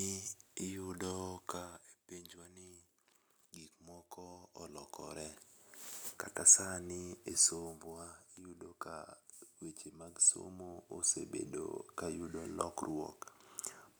iyudo ka e pinjwani gikmoko olokore kata sani e sombwa iyudo ka weche mag somo osebedo kayudo lokruok